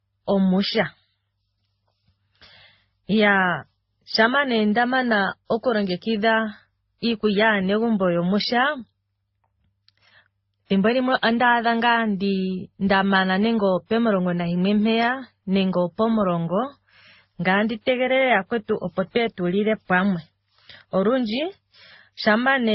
omusha, iyaa, shampa ne ndamana okulongekidha iikulya yaanegumbo yomusha, thimbo limwe andi adhika ngaa ndamana nande olo pemulongo nahimwe mpeya, nenge opomulongo, ngaye andi tege yakwetu opo twee tulile pamwe, olundji sha